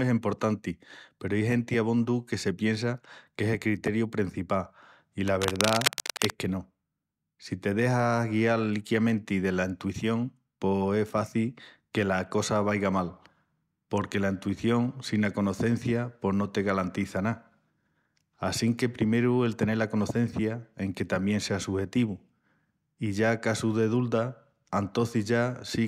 es emportanti peru ai genti abondu que se piensa que es el criteriu prencipal i la verdá es que no. Si te dexas guial liquiamenti dela entuición pos es faci que la cosa vaiga mal, porque la entuición sina conocencia pos no te galantiza ná. Assinque primeru el tenel la conocencia, enque tamién sea sujetivu, i ya casu de dulda, antocis ya sí